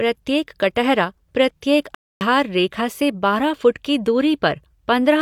प्रत्येक कटहरा प्रत्येक आधार रेखा से बारह फुट की दूरी पर, पंद्रह